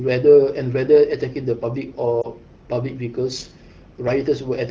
rather and rather attacking the public or public vehicles rioters were